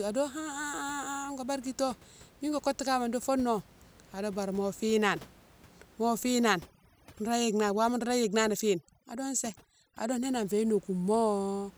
ado ha ha ha ko barkito mine wo kotou kama do foune no ado bari mo finane, mo finane nro yike nani wama nro la yike nani fine ado sé, ado nénane fiyé nogoumo,